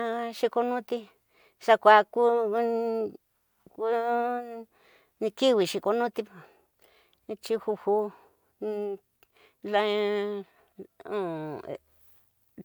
xikunuti, xakua in kiwi xikonuti tyinjoju